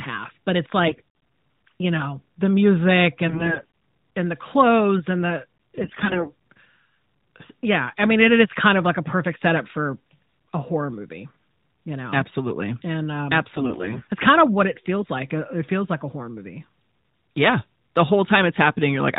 half, but it's like, you know, the music and the and the clothes and the it's kind of yeah, I mean it, it is kind of like a perfect setup for a horror movie, you know. Absolutely. And um, Absolutely. It's kind of what it feels like. Uh, it feels like a horror movie. Yeah. The whole time it's happening you're like